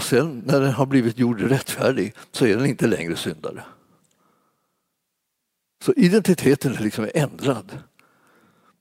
sen när den har blivit gjord rättfärdig så är den inte längre syndare. Så identiteten är liksom ändrad.